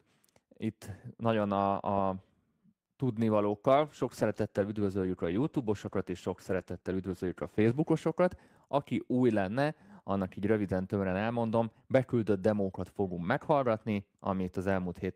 itt nagyon a, a tudnivalókkal. Sok szeretettel üdvözöljük a YouTube-osokat, és sok szeretettel üdvözöljük a Facebookosokat. Aki új lenne, annak így röviden tömören elmondom, beküldött demókat fogunk meghallgatni, amit az elmúlt héten